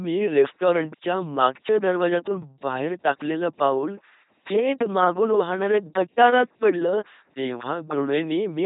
मी रेस्टॉरंटच्या मागच्या दरवाजातून बाहेर टाकलेलं पाऊल थेट मागून वाहणाऱ्या गटारात पडलं तेव्हा घृणेनी मी